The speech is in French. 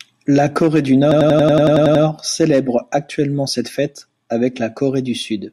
La Corée du Nord célèbre actuellement cette fête avec la Corée du Sud.